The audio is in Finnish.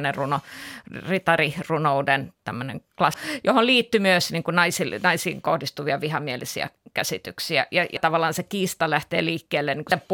runo, ritarirunouden tämmöinen klassikko, johon liittyy myös niin kuin naisiin, naisiin kohdistuvia vihamielisiä väärinkäsityksiä. Ja, ja tavallaan se kiista lähtee liikkeelle, niin kuin